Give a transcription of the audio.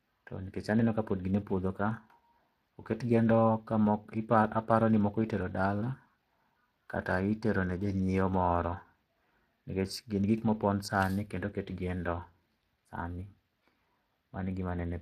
To aneno ni pod gin epuodho ka. Oketgi e ndoo kendo aparo ni moko itero dala, kata itero ne jonyiewo moro. Nikech gin gik mopon sani kendo oketgi e ndoo sani. Mano e gima aneno e